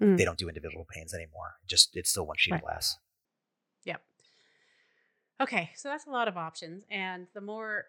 mm. they don't do individual panes anymore. Just it's still one sheet right. of glass. Yep. Okay, so that's a lot of options, and the more